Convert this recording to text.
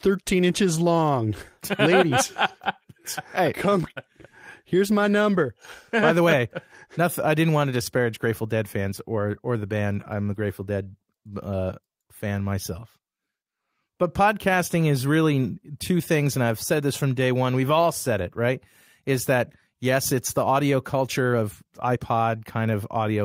13 inches long. Ladies, hey, come. Here's my number. By the way, nothing, I didn't want to disparage Grateful Dead fans or or the band. I'm a Grateful Dead uh, fan myself. But podcasting is really two things, and I've said this from day one. We've all said it, right? Is that yes, it's the audio culture of iPod kind of audio